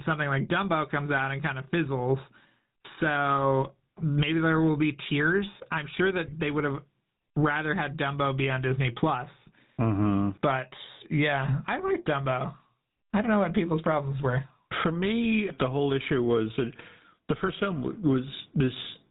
something like Dumbo comes out and kind of fizzles. So maybe there will be tears. I'm sure that they would have rather had Dumbo be on Disney Plus. Mm-hmm. But yeah, I liked Dumbo. I don't know what people's problems were. For me, the whole issue was that the first film was this